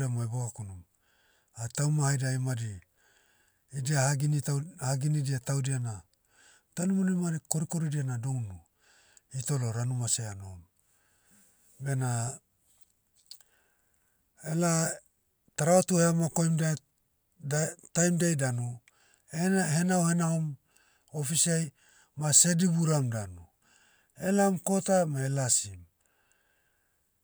mo bogakunum. Ah tauma haida ai madi, idia hagini tau- aha ginidia taudia na, taunimanima hari korikoridia na dounu, hitolo ranumase anohom. Bena, ela, taravatu eha makoim da- da- taim diai danu, ehena- henao henahom, office ai, ma sediburam danu. Elaom kota ma elasim.